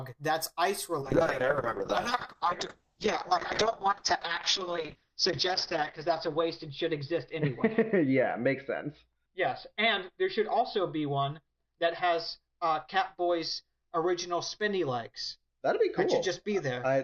that's ice related. Right, I remember that. I'm not I do, yeah, like I don't want to actually suggest that cuz that's a waste and should exist anyway. yeah, makes sense. Yes, and there should also be one that has uh, Catboy's original spinny legs. That'd be cool. That should just be there. I, I,